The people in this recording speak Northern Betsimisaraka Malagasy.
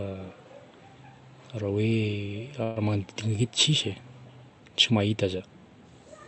raha hoe raha magnodidididigna aketo tsisy e, tsy mahita za.